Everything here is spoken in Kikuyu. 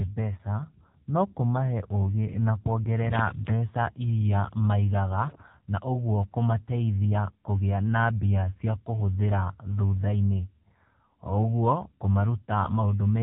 mbeca, no kũmahe ũgĩ na kuongerera mbeca iria maigaga, na ũguo kũmateithia kũgĩa na mbia cia kũhũthĩra thutha-inĩ. O ũguo kũmaruta maũndũ